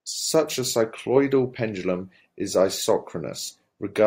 Such a cycloidal pendulum is isochronous,